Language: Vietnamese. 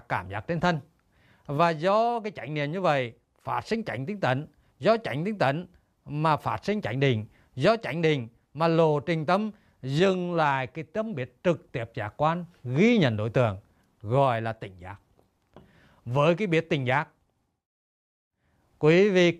cảm giác trên thân và do cái chánh niệm như vậy phát sinh chánh tinh tấn do chánh tinh tấn mà phát sinh chánh định do chánh định mà lộ trình tâm dừng lại cái tâm biết trực tiếp giác quan ghi nhận đối tượng gọi là tỉnh giác với cái biết tỉnh giác quý vị